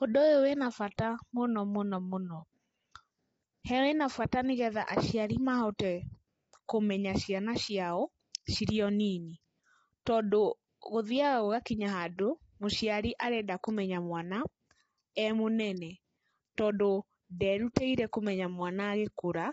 Ũndũ ũyũ wĩna bata mũno mũno mũno, wĩna bata nĩgetha aciari mahote kũmenya ciana ciao cirĩ o nini, tondũ gũthiaga gũgakinya handũ mũciarĩ arenda kũmenya mwana e mũnene, tondũ nderutĩire kũmenya mwana agĩkũra